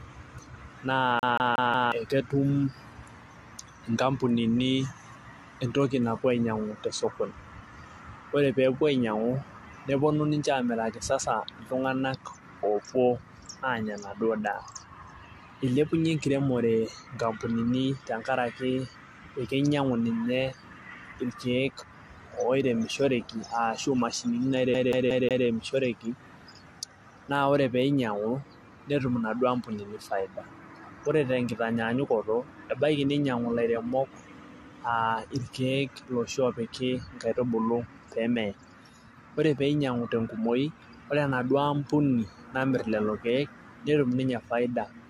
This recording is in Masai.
naa eketum tini entoki napuo ainyiangu te sokoni, ore peepuo ainyiangu nepuonu ninche aamiraki, sasa iltunganak oopuo aanya enaduoo daa. ilepunye enkiremore nkampunini tenkaraki ekeinyiangu ninye ilkeek oiremishoreki ashu imashini idaiki naa ore pee inyiang'u netum inaduoo ampunini faida ore tenkitanyaanyukoto ebaiki, ninyiang'u ilaremok irkeek iloshi oopiki nkaitubulu pee meye. ore peeiko tenkumoi ore enaduoo ampuni namir lelo keeku netum ninye faida